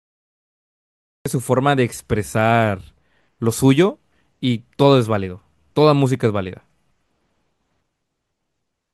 toda, su forma de expresar lo suyo y todo es válido, toda música es válida.